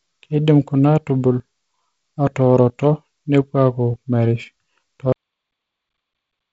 keidim kuna tubul atooroto nepuo aaku merish too